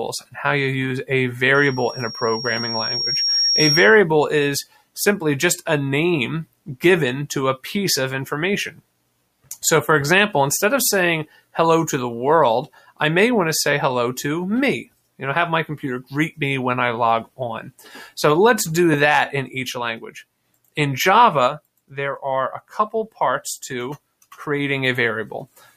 and how you use a variable in a programming language. A variable is simply just a name given to a piece of information. So, for example, instead of saying hello to the world, I may want to say hello to me. You know, have my computer greet me when I log on. So let's do that in each language. In Java, there are a couple parts to creating a variable.